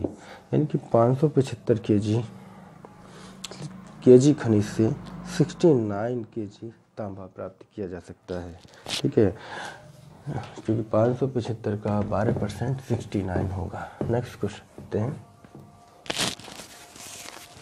यानी कि पाँच सौ पचहत्तर के जी के जी खनिज से सिक्सटी नाइन के जी तांबा प्राप्त किया जा सकता है ठीक है क्योंकि पाँच सौ पचहत्तर का बारह परसेंट सिक्सटी नाइन होगा नेक्स्ट क्वेश्चन देखते हैं